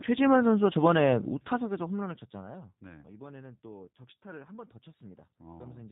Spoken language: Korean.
최지만 선수가 저번에 우타석에서 홈런을 쳤잖아요. 네. 어, 이번에는 또 적시타를 한 번 더 쳤습니다. 어. 그러면서 이제